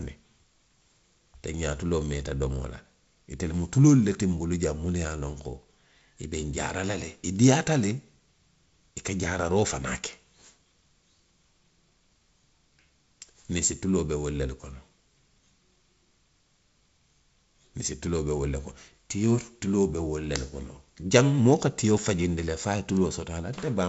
hani. Teŋ ňaa tuloo meeta domoo la. Itelu mu tuloolu le tinbulu jaŋ munnu ye a loŋ ko i be njaara la le. I diiyaata le. i ka jaararoo fanaŋ ke. Ninsi tuloo be wo lellu kono. ninsi tuloo be wolu le kono, tio tuloo be wo lelu kono. Jaŋ, moo ka tio fajindi le fo a ye tuloo soto,